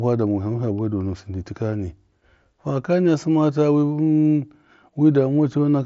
bafa dama wihamau fiya bafa damusɨ tɨ ndɨ tikani faka sɨma ta wi ɨn damawa cɔnakɨn